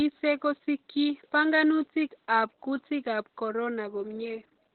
boolisyek kosiikyi banganutik apkutikaab corona komye